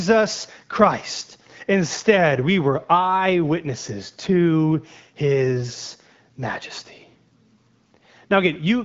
Jesus Christ. Instead, we were eyewitnesses to his majesty. Now, again, you